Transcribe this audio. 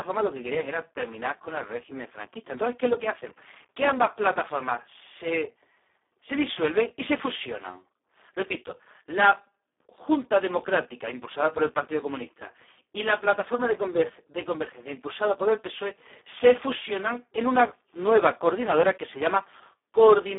lo que querían era terminar con el régimen franquista. Entonces, ¿qué es lo que hacen? Que ambas plataformas se, disuelven y se fusionan. Repito, la Junta Democrática, impulsada por el Partido Comunista, y la Plataforma de, de, Convergencia, impulsada por el PSOE, se fusionan en una nueva coordinadora que se llama Coordinación